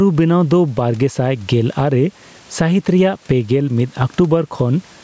ᱵᱮᱱᱟᱣ ᱫᱚ ᱵᱟᱨᱜᱮᱥᱟᱭ ᱜᱮᱞ ᱟᱨᱮ ᱥᱟᱹᱦᱤᱛ ᱨᱮᱭᱟᱜ ᱯᱮᱜᱮᱞ ᱢᱤᱫ ᱚᱠᱴᱚᱵᱚᱨ ᱠᱷᱚᱱ